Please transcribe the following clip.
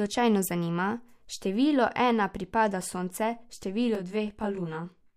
slučajno zanima, številu ena pripada Sonce, številu dve pa Luna.